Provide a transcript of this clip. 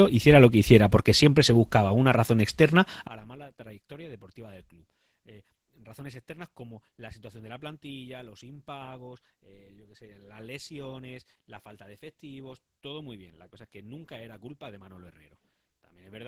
hiciera lo que hiciera, porque siempre se buscaba una razón externa a la mala trayectoria deportiva del club. Eh, razones externas como la situación de la plantilla, los impagos, eh, yo qué sé, las lesiones, la falta de efectivos, todo muy bien. La cosa es que nunca era culpa de Manolo Herrero. También es verdad